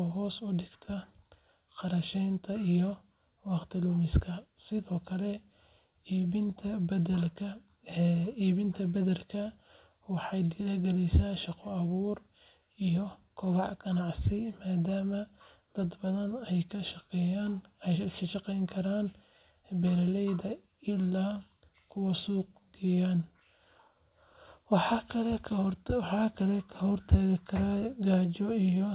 hoos u dhigta kharashaadka iyo waqti lumiska. Sidoo kale, iibinta badarka waxay dhiirrigelisaa shaqo abuur iyo kobaca ganacsiga maadaama dad badan ay ka shaqayn karaan beeralayda ilaa kuwa suuq geynta. Waxay kaloo ka hortagtaa gaajo iyo